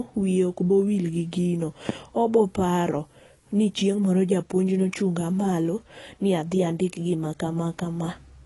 wiye ok bi wil gi gino. Obiro paro ni chieng' moro japuonj ne ochunga malo ni adhi andik gim kama kama